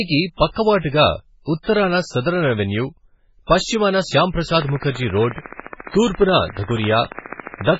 దీనికి పక్కవాటుగా ఉత్తరాన సదరన్ అవెన్యూ, పశ్చిమాన శ్యామప్రసాద్ ముఖర్జీ రోడ్, తూర్పున ధకురియా,